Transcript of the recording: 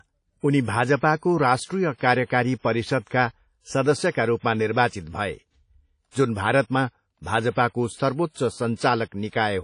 उनी भाजपाको राष्ट्रिय कार्यकारी परिषद्का सदस्यका रूपमा निर्वाचित भए जुन भारतमा भाजपाको सर्वोच्च सञ्चालक निकाय